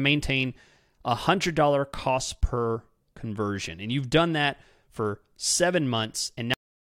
maintain $100 cost per conversion. And you've done that for seven months, and now